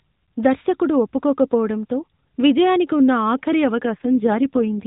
దర్శకుడు ఒప్పుకోకపోవడంతో విజయానికి ఉన్న ఆఖరి అవకాశం జారిపోయింది.